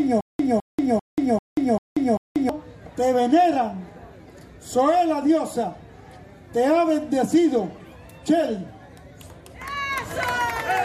niño, te venera. Soy la diosa, te ha bendecido. Chel.